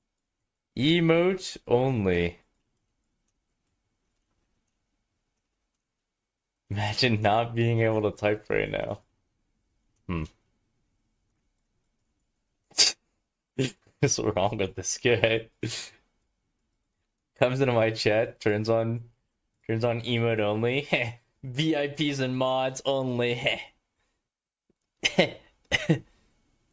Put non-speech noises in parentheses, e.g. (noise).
Emote only. Imagine not being able to type right now. Hmm. (laughs) What's wrong with this guy? Comes into my chat, turns on turns on emote only. (laughs) VIPs and mods only. (laughs)